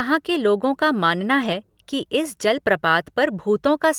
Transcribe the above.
यहाँ के लोगों का मानना है कि इस जलप्रपात पर भूतों का